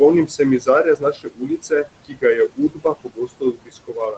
Spomnim se mizarja z naše ulice, ki ga je Udba pogosto obiskovala.